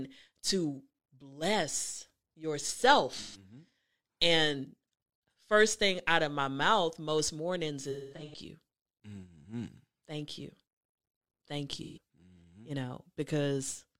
to bless yourself. Mm-hmm. And first thing out of my mouth most mornings is thank you. Mm-hmm. Thank you. Thank you. Mm-hmm. You know, because